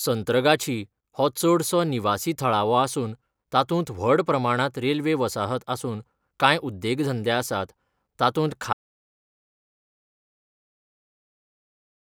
संत्रगाछी हो चडसो निवासी थळावो आसून तातूंत व्हड प्रमाणांत रेल्वे वसाहत आसून कांय उद्देगधंदे आसात, तातूंत खाजगी एकक